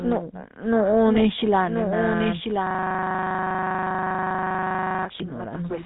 nú-nú ni xila ni nan-nan bichy, nú ra, nú vez